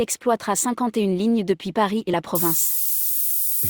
exploitera 51 lignes depuis Paris et la province. Vueling